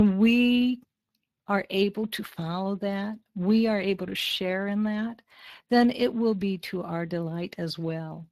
And we are able to follow that, we are able to share in that, then it will be to our delight as well.